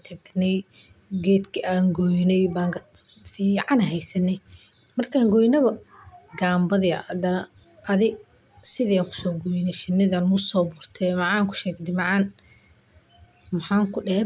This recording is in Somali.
tagnay gedki an shidney gedki an goynay, bangad fican ayan hesane markan goynaba dac adhi si ayan shinidi kuso goynay baguligi kuso gurtay macan kusheg hade macan , bas maxan kudehe